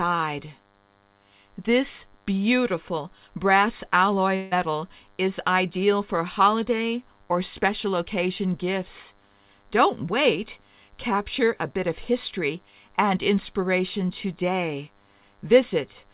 side. This beautiful brass alloy metal is ideal for holiday or special occasion gifts. Don't wait. Capture a bit of history and inspiration today. Visit